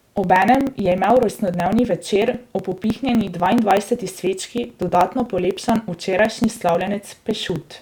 Obenem je imel rojstnodnevni večer ob upihnjeni dvaindvajseti svečki dodatno polepšan včerajšnji slavljenec Pešut.